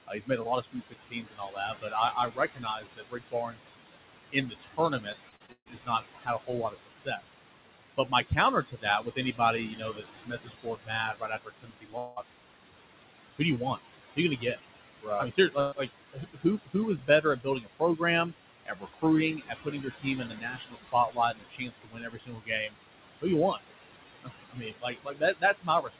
Uh, he's made a lot of Sweet 16s and all that, but I, I recognize that Rick Barnes in the tournaments is is not had a whole lot of success. But my counter to that with anybody you know that's message board mad right after a Tennessee loss, who do you want? Who you gonna get? Right. I mean, seriously, like like who who is better at building a program, at recruiting, at putting your team in the national spotlight and a chance to win every single game? Who you want? I mean, like like that that's my response.